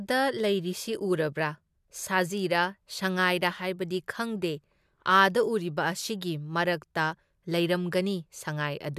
ꯑꯥꯗ ꯂꯩꯔꯤꯁꯤ ꯎꯔꯕ꯭ꯔꯥ? ꯁꯖꯤꯔꯥ ꯁꯉꯥꯏꯔꯥ ꯍꯥꯢꯕꯗꯤ ꯈꯪꯗꯦ, ꯑꯥꯗ ꯎꯔꯤꯕ ꯑꯁꯤꯒꯤ ꯃꯔꯛꯇ ꯂꯩꯔꯝꯒꯅꯤ ꯁꯉꯥꯏ